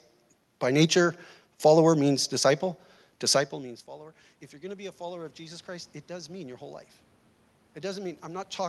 by nature, follower means disciple, disciple means follower. If you're going to be a follower of Jesus Christ, it does mean your whole life. It doesn't mean, I'm not talking